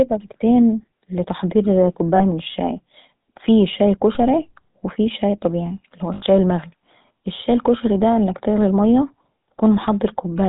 طريقتين لتحضير كوباية من الشاي: في شاي كوشراي وفي شاي طبيعاي اللي هو الشاي المغلايي. الشاي الكشراي دا انك تغلي المية وتكون محضر كوباية